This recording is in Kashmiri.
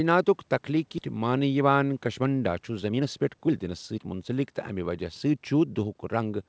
کائناتُک تَخلیٖقی مانہٕ یِوان کشمنڈا چھُ زٔمینَس پٮ۪ٹھ کُلۍ دِنَس سۭتۍ منسلک تہٕ امہِ وجہہ سۭتۍ چھُ دۄہُک رنگ